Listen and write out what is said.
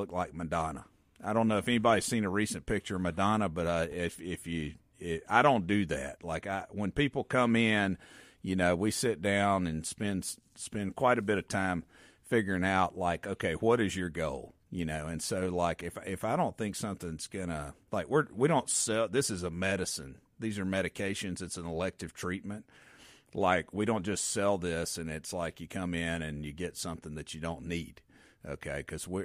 look like Madonna. I don't know if anybody's seen a recent picture of Madonna, but uh, if if you, I don't do that. Like I, when people come in, you know, we sit down and spend spend quite a bit of time figuring out like, okay, what is your goal? You know, and so like if if I don't think something's gonna like we're we don't sell this is a medicine. These are medications. It's an elective treatment. Like we don't just sell this and it's like you come in and you get something that you don't need okay because